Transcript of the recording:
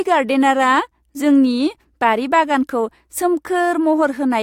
गार्डेनारआ जोंनि बारि बागानखौ सोमखोर महर